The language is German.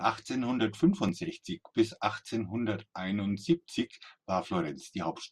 achtzehnhundertfünfundsechzig bis achtzehnhunderteinundsiebzig war Florenz die Hauptstadt